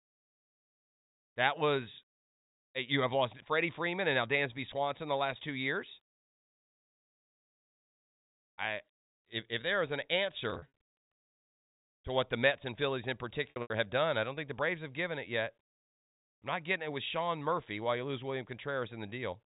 That was eh, you have lost Freddie Freeman and now Dansby Swanson the last two years. I if, if there is an answer to what the Mets and Phillies in particular have done, I don't think the Braves have given it yet. I'm not getting it with Sean Murphy while you lose William Contreras in the deal.